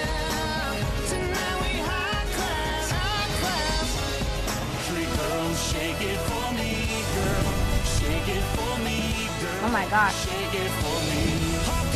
my gosh.